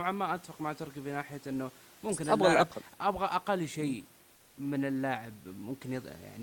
نوعا ما اتفق مع تركي في ناحيه انه ممكن ابغى اقل ابغى اقل شيء من اللاعب ممكن يض... يعني